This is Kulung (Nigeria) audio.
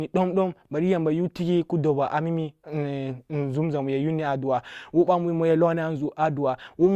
dom-dom bari yamba yu tighe ki dobo amimi nzumza mu ya yuni a dua, wo bamu mu ya yunni a dua, wo